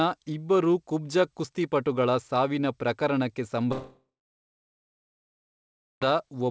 ಇಬ್ಬರು ಕುಬ್ಜ ಕುಸ್ತಿಪಟುಗಳ ಸಾವಿನ ಪ್ರಕರಣಕ್ಕೆ